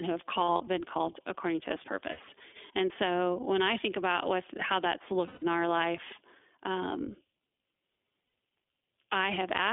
who have been called according to his purpose. And so when I think about what, how that's looked in our life, um, I have asked